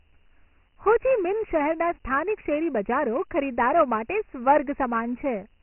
હો Chi Minh શહેરના સ્થાનિક શેરી બજારો ખરીદદારો માટે સ્વર્ગ સમાન છે.